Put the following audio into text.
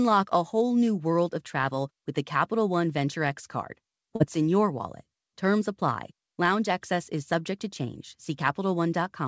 Unlock a whole new world of travel with the Capital One Venture X card. What's in your wallet? Terms apply. Lounge access is subject to change. See CapitalOne.com